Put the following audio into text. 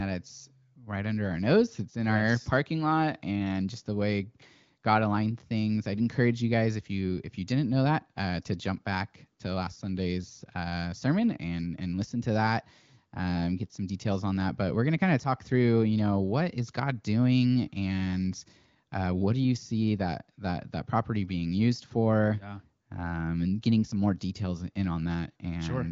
that it's right under our nose. It's in yes. our parking lot, and just the way God aligned things. I'd encourage you guys if you if you didn't know that uh, to jump back to last Sunday's uh, sermon and and listen to that. Um, get some details on that, but we're going to kind of talk through, you know, what is God doing, and uh, what do you see that that that property being used for, yeah. um, and getting some more details in on that, and sure.